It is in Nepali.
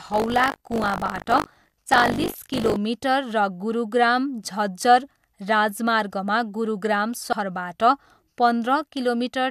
धौला कुआँबाट चालिस किलोमिटर र गुरुग्राम झज्जर राजमार्गमा गुरुग्राम सहरबाट पन्ध्र किलोमिटर